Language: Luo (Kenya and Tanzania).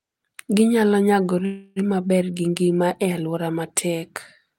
Ginyalo nyagore maber gi ngima e alwora matek.